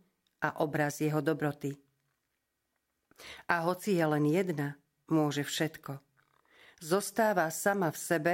a obraz jeho dobroty. A hoci je len jedna, môže všetko. Zostáva sama v sebe